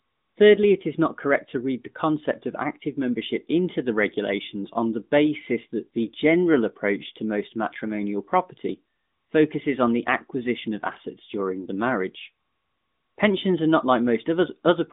Thirdly, it is not correct to read the concept of active membership into the regulations on the basis that the general approach to most matrimonial property focuses on the acquisition of assets during the marriage. Pensions are not like most other,